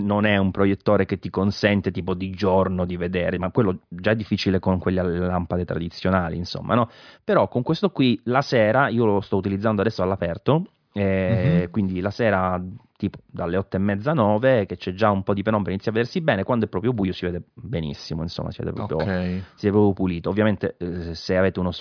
non è un proiettore che ti consente tipo di giorno di vedere, ma quello già è difficile con quelle lampade tradizionali insomma, no? Però con questo qui la sera, io lo sto utilizzando adesso all'aperto, eh, uh-huh. Quindi la sera tipo dalle 8 e mezza 9 che c'è già un po' di penombra inizia a vedersi bene quando è proprio buio si vede benissimo insomma si vede proprio, okay. si vede proprio pulito ovviamente eh, se avete uno